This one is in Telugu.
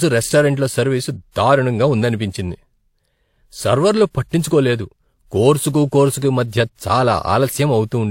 రెస్టారెంట్లో సర్వీస్ దారుణంగా ఉందనిపించింది. సర్వర్లు పట్టించుకోలేదు, కోర్సుకు కోర్సుకు మధ్య చాలా ఆలస్యం అవుతుండింది.